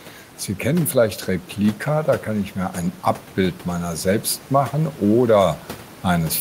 Sie kennen vielleicht Replika, da kann ich mir ein Abbild meiner selbst machen oder eines